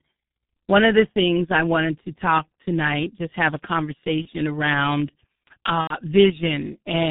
One of the things I wanted to talk tonight, just have a conversation around uh, vision